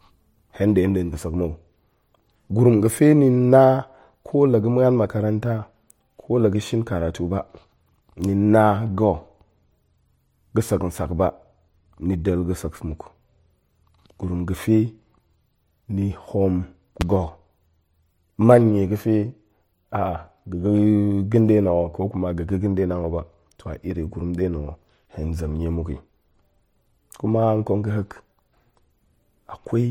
Hen ɗe nɗin ga̱sek mou. gurum ga̱fe ni na ko la ga̱ ma̱an makaranta, ko la ga̱ shin karatu ba, ni na ga̱ ga̱ sek nsak ba, ni del ga̱ sek muk, gurum ga̱fe ni hoom ga̱ man ɗie ga̱fe ga̱ ga̱ ga̱n ɗe na̱ ho ko kuma ga̱ ga̱n ga̱n ɗe nan ho ba, toh a iri gurum nɗe na̱ ho hen zem ɗie muk i. kuma nkong ga̱hek,